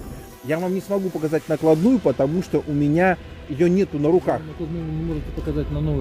Я вам не смогу показать накладную, потому что у меня ее нету на руках. Ну, накладную не можете показать на новый